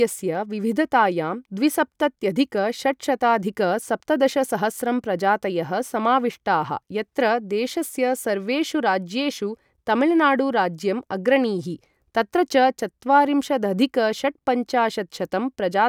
इत्यस्य विविधतायां द्विसप्तत्यधिक षट्शताधिक सप्तदशसहस्रं प्रजातयः समाविष्टाः यत्र देशस्य सर्वेषु राज्येषु तमिलनाडुराज्यम् अग्रणीः, तत्र च चत्वारिंशदधिक षट्पञ्चाशत्शतं